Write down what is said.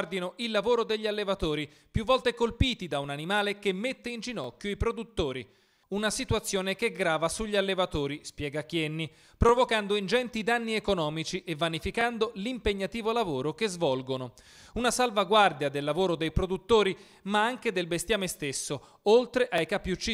il lavoro degli allevatori, più volte colpiti da un animale che mette in ginocchio i produttori. Una situazione che grava sugli allevatori, spiega Chienni, provocando ingenti danni economici e vanificando l'impegnativo lavoro che svolgono. Una salvaguardia del lavoro dei produttori, ma anche del bestiame stesso. Oltre ai capi uccisi,